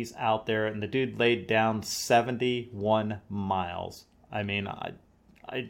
he's out there and the dude laid down 71 miles. I mean, I I,